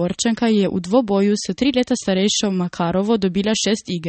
Mariborčanka je v dvoboju s tri leta starejšo Makarovo dobila šest